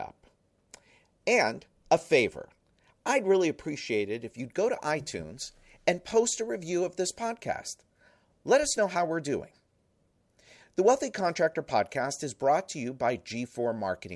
up. And a favor I'd really appreciate it if you'd go to iTunes and post a review of this podcast. Let us know how we're doing. The Wealthy Contractor podcast is brought to you by G4 Marketing